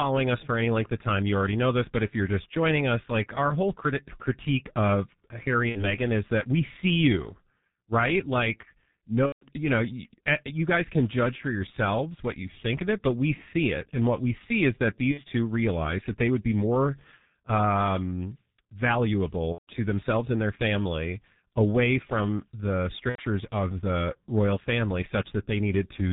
following us for any length of time, you already know this, but if you're just joining us, like our whole crit- critique of Harry Meghan is that we see you, right? Like no, you know, eh, you, guys can judge for yourselves what you think of it, but we see it. And what we see is that these two realize that they would be more um, valuable to themselves and their family away from the strictures of the royal family such that they needed to